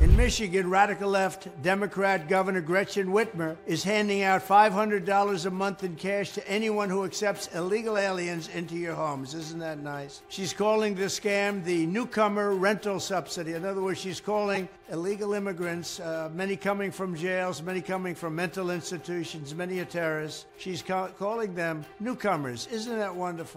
Michigan, radical left Democrat Governor Gretchen Whitmer is handing out $500 a month in cash to anyone who accepts illegal aliens into your homes. Isn't that nice? She's calling this scam the newcomer rental subsidy. In other words, she's calling illegal immigrants, uh, many coming from jails, many coming from mental institutions, many are terrorists. She's ca calling them newcomers. Isn't that wonderful?